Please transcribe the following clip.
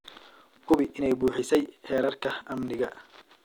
Hubi inay buuxisay heerarka amniga.